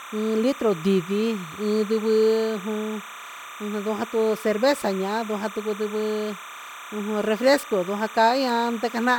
un litro ndivii iin ndivii jun ujun nde cervezaq ña'a, jan nduku ndivii ujun refresco ndakai ña'a ñandekañara